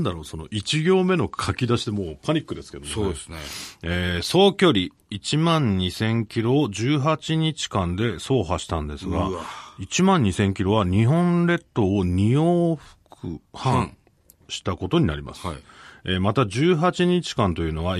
だろう、その1行目の書き出しでもうパニックですけどね。そうですね。えー、総距離1万2000キロを18日間で走破したんですが、1万2000キロは日本列島を2往復半したことになります。はいえー、また18日間というのは